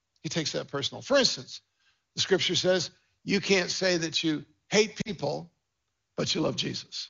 He takes that personal. For instance, the scripture says, you can't say that you hate people, but you love Jesus.